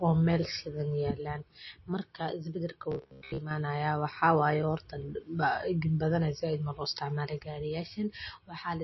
oo meel shidan yeelan. Markaa isbedelka wuxuu kiimayaa waxyaabo ay orteeyaan. Ba igin badanaa sayd ma loo isticmaala gariyeeshan. Waxaa la